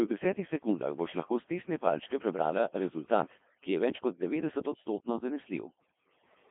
v desetih sekundah boš lahko s testne palčke prebrala rezultat, ki je več kot devetdeset odstotno zanesljiv.